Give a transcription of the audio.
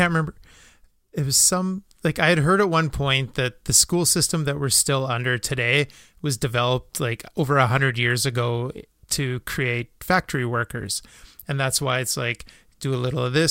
can't remember. It was some like I had heard at one point that the school system that we're still under today was developed like over a hundred years ago to create factory workers, and that's why it's like do a little of this,